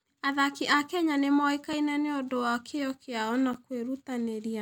Athaki a Kenya nĩ moĩkaine nĩ ũndũ wa kĩyo kĩao na kwĩrutanĩria.